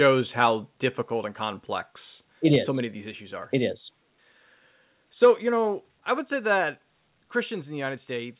shows how difficult and complex it is. So many of these issues are. It is. So you know, I would say that Christians in the United States